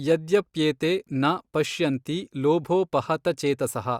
ಯದ್ಯಪ್ಯೇತೇ ನ ಪಶ್ಯಂತಿ ಲೋಭೋಪಹತಚೇತಸಃ।